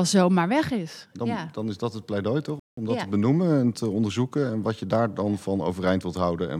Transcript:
zomaar weg is. Dan, dan is dat het pleidooi toch? Om dat te benoemen en te onderzoeken. En wat je daar dan van overeind wilt houden en